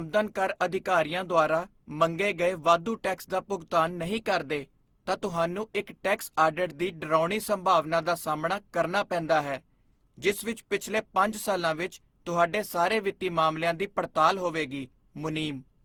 ਆਮਦਨ ਕਰ ਅਧਿਕਾਰੀਆਂ ਦੁਆਰਾ ਮੰਗੇ ਗਏ ਵਾਧੂ ਟੈਕਸ ਦਾ ਭੁਗਤਾਨ ਨਹੀਂ ਕਰਦੇ , ਤਾਂ ਤੁਹਾਨੂੰ ਇੱਕ ਟੈਕਸ ਆਡਿਟ ਦੀ ਡਰਾਉਣੀ ਸੰਭਾਵਨਾ ਦਾ ਸਾਹਮਣਾ ਕਰਨਾ ਪੈਂਦਾ ਹੈ ਜਿਸ ਵਿੱਚ ਪਿਛਲੇ ਪੰਜ ਸਾਲਾਂ ਵਿੱਚ ਤੁਹਾਡੇ ਸਾਰੇ ਵਿੱਤੀ ਮਾਮਲਿਆਂ ਦੀ ਪੜਤਾਲ ਹੋਵੇਗੀ ਮੁਨੀਮ